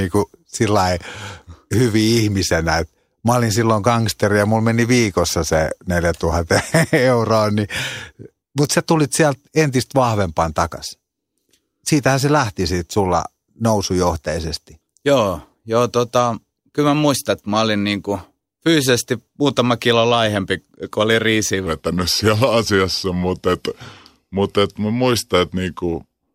niin kuin sillä hyvin ihmisenä, että mä olin silloin gangsteri ja mulla meni viikossa se 4000 euroa, niin, mutta sä tulit sieltä entistä vahvempaan takas. Siitähän se lähti sit sulla nousujohteisesti. Joo, joo tota, kyllä mä muistan, että mä olin niinku fyysisesti muutama kilo laihempi, kun olin riisiä vetänyt siellä asiassa, mutta et, mut et mä muistan, että niinku